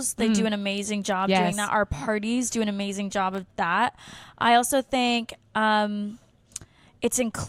They mm. do mm-hmm. an amazing job yes. doing that. Our parties do an amazing job of that. I also think um, it's